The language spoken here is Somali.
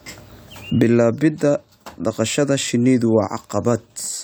Bilaabida dhaqashada shinnidu waa caqabad.